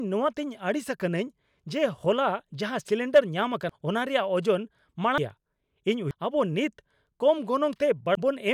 ᱱᱚᱣᱟ ᱛᱮᱧ ᱟᱹᱲᱤᱥ ᱟᱠᱟᱱᱟᱧ ᱡᱮ ᱦᱚᱞᱟ ᱡᱟᱦᱟᱸ ᱥᱤᱞᱤᱱᱰᱟᱨ ᱧᱟᱢ ᱟᱠᱟᱱᱟ ᱚᱱᱟ ᱨᱮᱭᱟᱜ ᱚᱡᱚᱱ ᱢᱟᱲᱟᱝ ᱜᱮᱭᱟ ᱾ ᱤᱧ ᱟᱵᱚ ᱱᱤᱛ ᱠᱚᱢ ᱜᱚᱱᱚᱝ ᱛᱮ ᱵᱟᱹᱲᱛᱤ ᱵᱚᱱ